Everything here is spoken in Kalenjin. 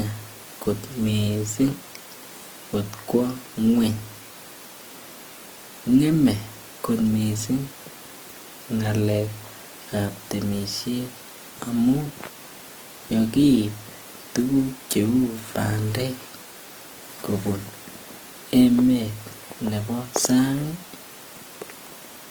ng'em ko missing ng'alekab temisiet amun yeikiip tuguk cheu bandek kobun emet ne bo sang ii